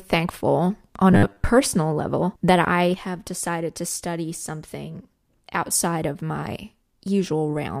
thankful on a personal level that I have decided to study something outside of my usual realm.